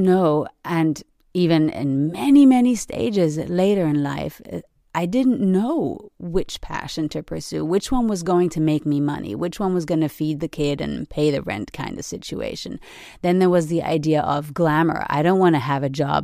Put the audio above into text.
know, and even in many, many stages later in life, I didn't know which passion to pursue, which one was going to make me money, which one was going to feed the kid and pay the rent kind of situation. Then there was the idea of glamour. I don't want to have a job